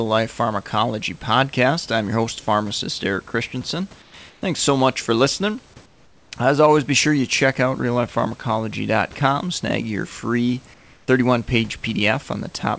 Life Pharmacology Podcast. I'm your host, pharmacist Eric Christianson. Thanks so much for listening. As always, be sure you check out reallifepharmacology.com, snag your free 31 page PDF on the top